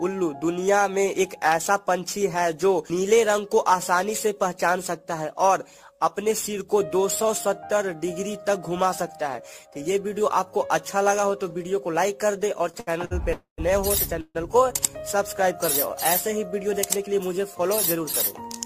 उल्लू दुनिया में एक ऐसा पंछी है जो नीले रंग को आसानी से पहचान सकता है और अपने सिर को 270 डिग्री तक घुमा सकता है तो ये वीडियो आपको अच्छा लगा हो तो वीडियो को लाइक कर दे और चैनल पे नए हो तो चैनल को सब्सक्राइब कर दे और ऐसे ही वीडियो देखने के लिए मुझे फॉलो जरूर करें